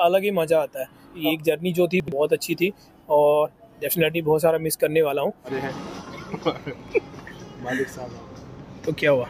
अलग ही मज़ा आता है एक जर्नी जो थी बहुत अच्छी थी और डेफिनेटली बहुत सारा मिस करने वाला हूँ मालिक साहब तो क्या हुआ